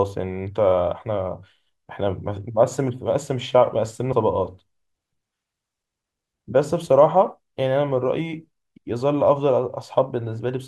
يعني انت احنا احنا مقسم مقسم الشعب مقسمنا طبقات بس بصراحه يعني انا من رايي يظل افضل اصحاب بالنسبه لي